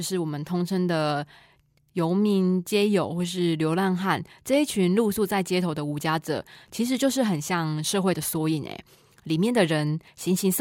是我们通称的游民、街友或是流浪汉这一群露宿在街头的无家者，其实就是很像社会的缩影诶。里面的人形形色